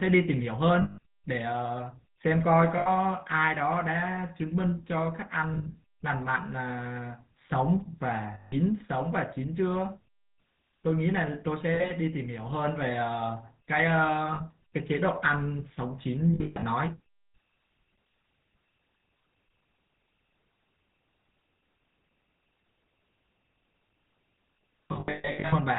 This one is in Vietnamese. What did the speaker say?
sẽ đi tìm hiểu hơn để ờ, xem coi có ai đó đã chứng minh cho khách ăn lành mạnh là sống và chín sống và chín chưa tôi nghĩ là tôi sẽ đi tìm hiểu hơn về ờ, cái ờ, cái chế độ ăn sống chín như bạn nói ok cảm ơn